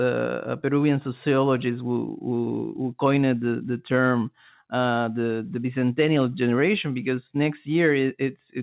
a, a Peruvian sociologist, who, who, who coined the, the term uh, the the bicentennial generation because next year it, it's